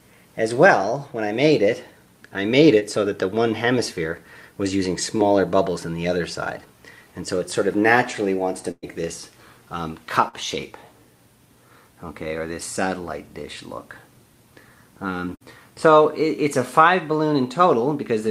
As well, when I made it, I made it so that the one hemisphere was using smaller bubbles than the other side. And so it sort of naturally wants to make this um, cup shape, okay, or this satellite dish look. Um, so it, it's a five balloon in total because